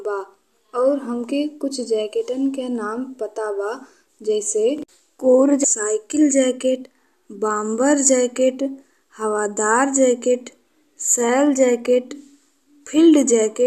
बा और हमके कुछ जैकेटन के नाम पता बा जैसे कोर मोटरसाइकिल जैकेट, बॉम्बर जैकेट, हवादार जैकेट, शैली जैकेट, फील्ड जैकेट